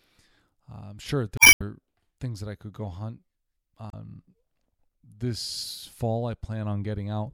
Uh, I'm sure there are things that I could go hunt. Um, this fall, I plan on getting out